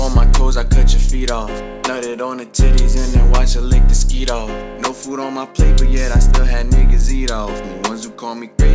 on my toes, I cut your feet off. Nutted on the titties and then watch her lick the skeet off. No food on my plate, but yet I still had niggas eat off me. Ones who call me